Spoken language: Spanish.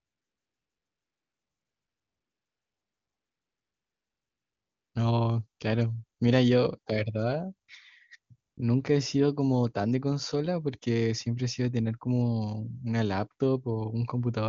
No, claro. Mira, yo, la verdad, Nunca he sido como tan de consola porque siempre he sido de tener como una laptop o un computador